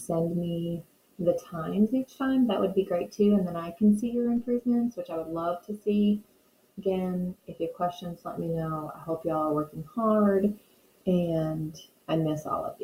send me the times each time, that would be great too. And then I can see your improvements, which I would love to see. Again, if you have questions, let me know. I hope y'all are working hard and I miss all of